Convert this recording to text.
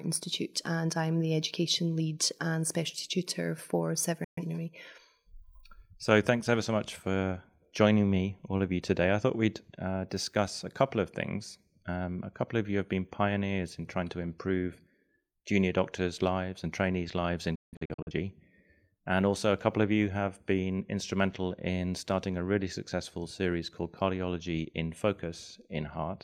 Institute, and I'm the education lead and specialty tutor for Severn Deanery. So, thanks ever so much for joining me, all of you today. I thought we'd uh, discuss a couple of things. Um, a couple of you have been pioneers in trying to improve junior doctors' lives and trainees' lives in cardiology. And also, a couple of you have been instrumental in starting a really successful series called Cardiology in Focus in Heart,